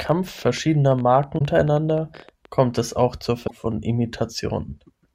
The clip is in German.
Wettkampf verschiedener Marken untereinander kommt es auch zur von Imitationen.